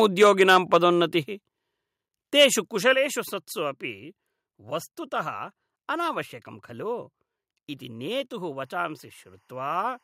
उद्योगिनां पदोन्नतिः, तेषु कुशलेषु सत्सु अपि वस्तुतः अनावश्यकं खलु? इति नेतुः वचांसि श्रुत्वा